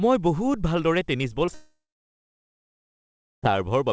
মই বহুত ভালদৰে টেনিছ বল ছাৰ্ভৰ